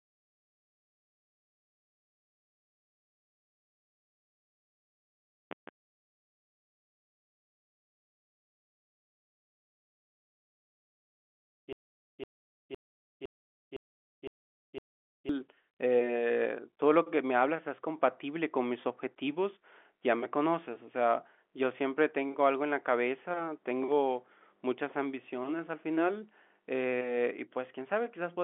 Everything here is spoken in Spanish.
Quién eh, todo lo que me hablas es compatible con mis objetivos, ya me conoces, o sea, yo siempre tengo algo en la cabeza, tengo muchas ambiciones al final, eh, y pues quién sabe, quizás